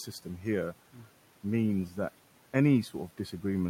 system here mm. means that any sort of disagreement